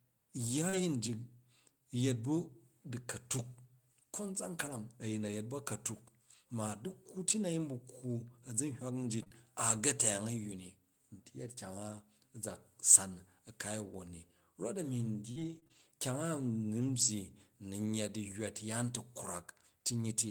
Yya a̱yin ji yet bu̱ du̱katuk, konzan ka̱ram a̱yin a̱ yet bu̱ a̱katuk ma du̱kwuti na yin bu̱ kkwa a̱zahwak ryit a̱ ga̱tuyang ayyu ni nti yerkyang ana san akal a wwan ni, rota̱mi ndyyi kyang a nan byyi n yyadiyywa tuyaan ti krwak tu nyyili